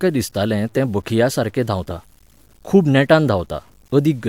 दिसतालें तें बखियासारकें धांवता, खूब नेटान धांवता, अदीक